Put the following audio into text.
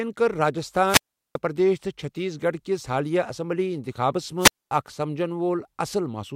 پیَن کٔر راجِستھان، پردیش تہٕ چھتیس گَڑھ کِس حالیہ اٮ۪سَمبٕلی اِنتِخابَس اَکھ سَمجَن وول 'اَصٕل مُحسوٗس